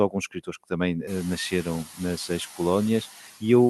alguns escritores que também uh, nasceram nas ex-colónias e eu